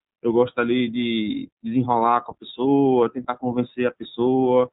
eu gosto ali de desenrolar com a pessoa, tentar convencer a pessoa.